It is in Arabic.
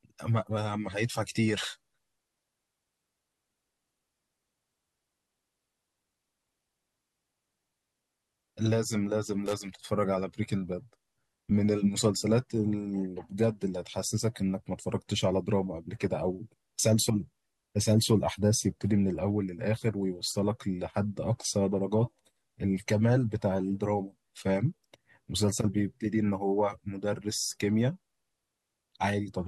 ما ما- ما هيدفع كتير لازم لازم لازم تتفرج على بريكنج باد من المسلسلات اللي بجد اللي هتحسسك انك ما اتفرجتش على دراما قبل كده او تسلسل تسلسل احداث يبتدي من الاول للاخر ويوصلك لحد اقصى درجات الكمال بتاع الدراما فاهم مسلسل بيبتدي ان هو مدرس كيمياء عادي